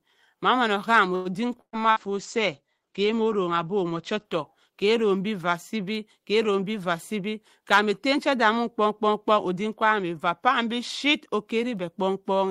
mamma oham odim kwaam ma ffott se ka m’orronga bo m’ochi ottoku ke rong be va asi be ke rong bi va asi be kam ettem chedammon kong-kong-kong odim kwaam-a va paam bipuyitto okari bi kongkong-a